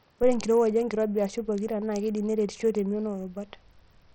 Ore enkirowuaj wenkirobi(aashu pokira)naa keidim neretisho temion oorubat.